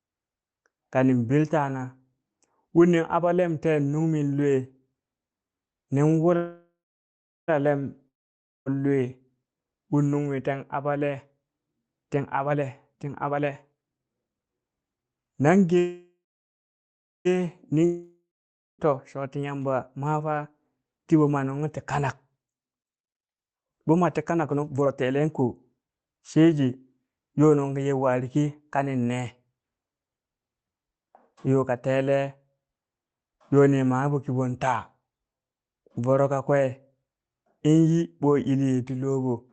kanin pil taana uri ni aɓalem teen nungmin lwee nin wulalem lwee ur nungmi tin aɓalee, tin aɓalee, tin aɓalee nangee ninge to shooti Yamba maafa tiɓo ma nung ung ti kanak mon ma ti kanaknu voro teele koo sheje yoo nung ye waarikii kanin nee yoo ka teele, yoo ni maanghe ɓo kiɓon taa voro kakwee in yi ɓoo iliyee ti looɓo